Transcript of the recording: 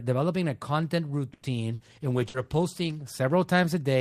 developing a content routine in which you're posting several times a day,